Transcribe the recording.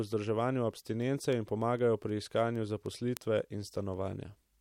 vzdrževanju abstinence in pomagajo pri iskanju zaposlitve in stanovanja.